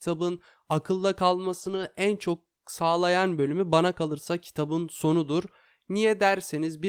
kitabın akılda kalmasını en çok sağlayan bölümü bana kalırsa kitabın sonudur. Niye derseniz